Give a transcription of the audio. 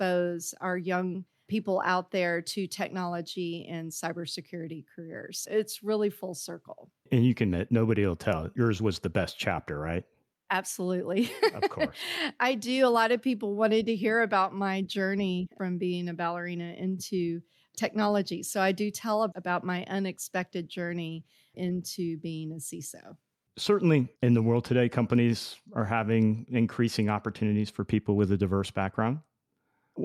expose our young people out there to technology and cybersecurity careers. It's really full circle. And you can, nobody will tell. Yours was the best chapter, right? Absolutely. Of course. I do. A lot of people wanted to hear about my journey from being a ballerina into technology. So I do tell about my unexpected journey into being a CISO. Certainly, in the world today, companies are having increasing opportunities for people with a diverse background.